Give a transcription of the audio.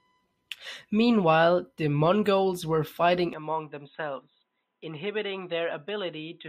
Meanwhile, the Mongols were fighting among themselves, inhibiting their ability to